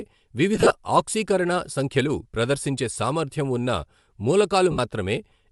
వివిధ ఆక్సీకరణ సంఖ్యలు ప్రదర్శించే సామర్థ్యం వున్న మూలకాలు మాత్రమే